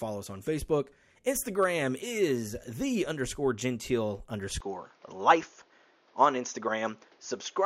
follow us on Facebook. Instagram is the underscore genteel underscore life on Instagram. Subscribe